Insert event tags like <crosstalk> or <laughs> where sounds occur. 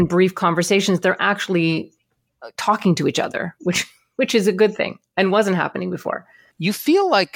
and brief conversations, they're actually uh, talking to each other, <laughs> which which is a good thing and wasn't happening before. You feel like